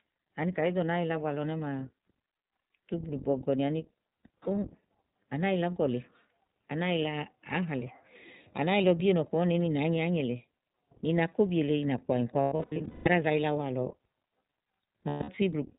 Ani kayi ìí do nàáa yila ábua lɔ ɛnɛ́ maa à tu blù bɔ̀gɔ̀nì àni kóŋ, à nàáa yila ɔ̀gɔ lèe, à nàáa yila áhà lèe, à nàáa yila ɔbí ènù ɔku ma ú nèé nyi ányi èle, i nakóbi nì ìnàkpɔ̀ ànyìku aɖu búá plémú kaɖi à za yila awu àlɔ si blù